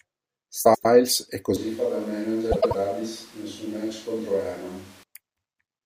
Styles e così fa da manager ad Abyss nel suo match contro Herman.